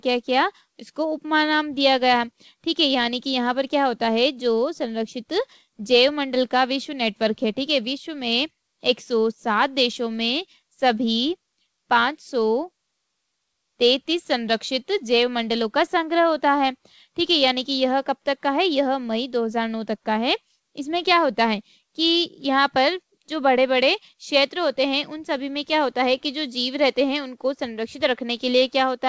क्या किया इसको उपमा नाम दिया गया ठीक है यानी कि यहाँ पर क्या होता है जो संरक्षित जैव मंडल का विश्व नेटवर्क है ठीक है विश्व में एक देशों में सभी पाँच तैतीस संरक्षित जैव मंडलों का संग्रह होता है ठीक है यानी कि यह कब तक का है यह मई 2009 तक का है इसमें क्या होता है कि यहाँ पर जो बड़े बड़े क्षेत्र होते हैं उन सभी में क्या होता है कि जो जीव रहते हैं उनको संरक्षित रखने के लिए क्या होता